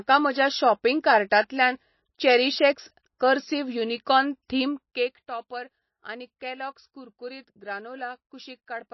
म्हाका म्हज्या शॉपिंग कार्टांतल्यान चेरीशएक्स करसिव यूनिकॉर्न थीम केक टॉपर आनी कॅलॉग्स कुरकुरीत ग्रानोला कुशीक काडपाक